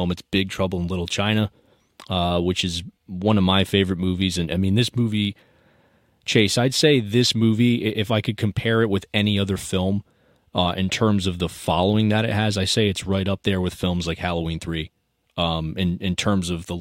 It's Big Trouble in Little China, uh, which is one of my favorite movies. And I mean, this movie, Chase, I'd say this movie, if I could compare it with any other film uh, in terms of the following that it has. I say it's right up there with films like Halloween 3 um, in, in terms of the